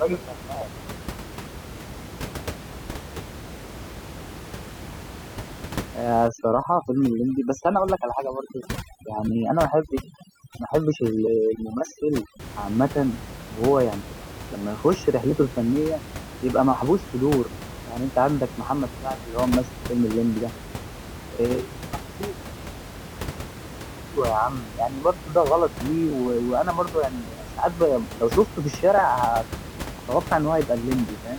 راجل فاهمان آه، الصراحة فيلم الليمبي بس أنا أقول لك على حاجة برضو يعني أنا ما بحبش ما بحبش ال- الممثل عامة وهو يعني لما يخش رحلته الفنية يبقى محبوس في دور يعني أنت عندك محمد سعد اللي هو ممثل فيلم الليمبي ده إيه، أيوة يا عم يعني برضو ده غلط ليه و... وأنا برضو يعني ساعات ب... لو شفته في الشارع هتوقع إن هو هيبقى الليمبي فاهم